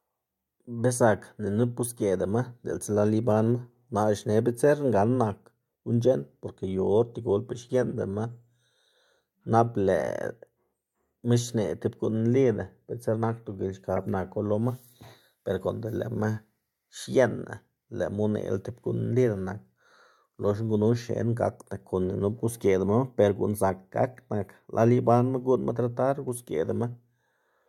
Be zak ni nup gusgeꞌdama di'ltsa lal ibanma. Naꞌ xneꞌ bitser ngan nak guꞌn c̲h̲eꞌn porke yu or tigolpa xieꞌndama nap lëꞌma xneꞌ tib guꞌn nlida, bitser nakdo gilxkab naku loma ber konde xieꞌnna lëꞌma uneꞌla tib guꞌn nlida nak, loxna gunu xnená gakda kon ni nup gusgeꞌdama. Ber guꞌn zak gak nak lal ibanma guꞌnnma tratar gusgeꞌdama